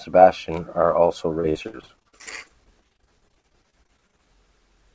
Sebastiaan, are also racers.